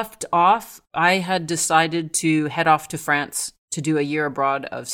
left off, I had decided to head off to France to do a year abroad of